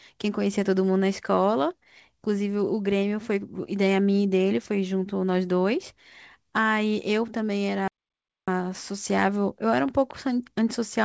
quem conhecia todo mundo na escola. Inclusive, o Grêmio foi ideia minha e dele, foi junto nós dois. Aí eu também era a, a sociável. Eu era um pouco san- antissocial,